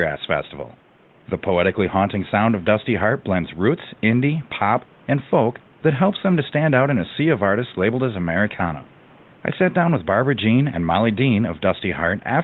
Bluegrass Festival. The poetically haunting sound of Dusty Heart blends roots, indie, pop, and folk that helps them to stand out in a sea of artists labeled as Americana. I sat down with Barbara Jean and Molly Dean of Dusty Heart after